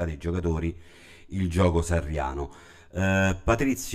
dei giocatori il gioco sarriano. Eh, Patrizio,